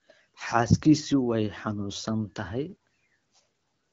Xaaskiisu way xanuunsan tahay